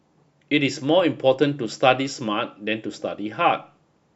it is more important to study smart than to study hard